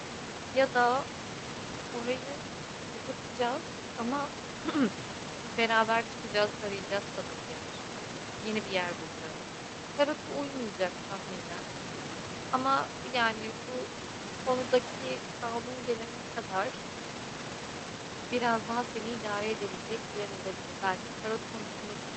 Ya da orayı kapatacağız ama hep beraber çıkacağız, arayacağız sana bir yer. Yeni bir yer bulacağız. Karatu uymayacak tahminen. Ama yani bu konudaki kanun gelene kadar biraz daha seni idare edebilecek bir yer olabilir. Belki karot konusundaki